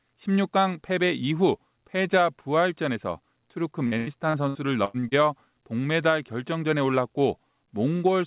16강 패배 이후 패자 부활전에서 트루크매니스탄 선수를 넘겨 동메달 결정전에 올랐고 몽골